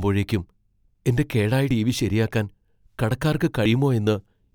എന്റെ കേടായ ടിവി ശരിയാക്കാൻ കടക്കാർക്ക് കഴിയുമോ എന്ന്